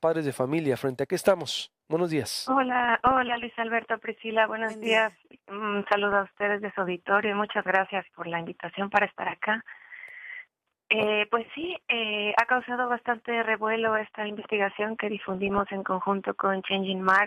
padres de familia, frente a qué estamos. Buenos días. Hola, hola Luis Alberto, Priscila, buenos días. días. Mm, un saludo a ustedes de su auditorio y muchas gracias por la invitación para estar acá. Eh, pues sí, eh, ha causado bastante revuelo esta investigación que difundimos en conjunto con Changing